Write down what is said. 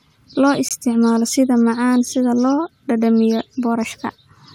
Loo isticmaalo sida macaan si loo dhadhamiyo boorashka.